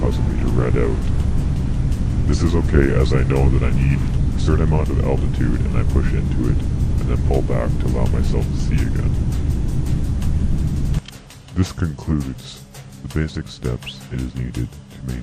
causing me to red out. This is okay as I know that I need a certain amount of altitude and I push into it and then pull back to allow myself to see again. This concludes the basic steps it is needed to